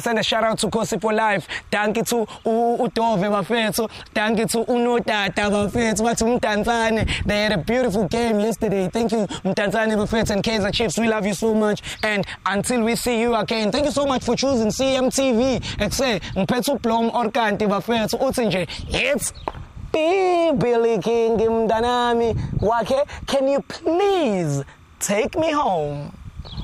send a shout out to Kosi for Life. Thank you to Udove Bafetu. Thank you to Unotata Bafetu. But Mtanzane, they had a beautiful game yesterday. Thank you Mtanzane Bafetu and Kaiser Chiefs. We love you so much. And until we see you again, thank you so much for choosing CMTV. It's a Mpetu Plom Orkanti Bafetu. Utsinje. It's Billy King Mdanami. Wake, can you please Take me home.